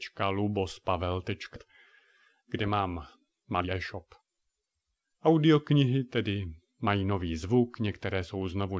www.lubospavel.cz, kde mám malý e-shop. Audioknihy tedy mají nový zvuk, některé jsou znovu